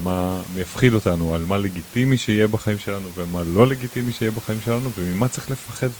מה מפחיד אותנו, על מה לגיטימי שיהיה בחיים שלנו ומה לא לגיטימי שיהיה בחיים שלנו וממה צריך לפחד